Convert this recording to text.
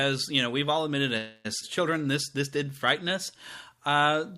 because you know we've all admitted as, children this this did frighten us. Uh,